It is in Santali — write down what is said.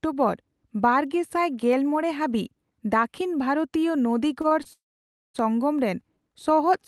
ᱚᱠᱴᱚᱵᱚᱨ ᱵᱟᱨᱜᱮᱥᱟᱤ ᱜᱮᱞ ᱢᱚᱲᱮ ᱦᱟᱹᱵᱤᱡᱽ ᱫᱟᱹᱠᱷᱤᱱ ᱵᱷᱟᱨᱚᱛᱤᱭᱚ ᱱᱚᱫᱤᱜᱚᱲ ᱥᱚᱝᱜᱚᱢ ᱨᱮᱱ ᱥᱚᱦᱚᱫ